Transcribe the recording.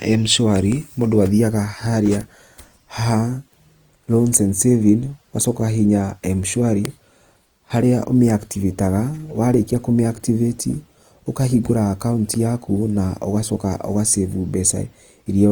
M-shwari, mũndũ athiaga haria ha loans and savings ũgacoka ũkahihinya M-shwari harĩa ũmĩakitibĩtaga warĩkia kũmĩakitibĩti ũkahingũra akaũnti yaku na ũgacoka ũgacĩbu mbeca iria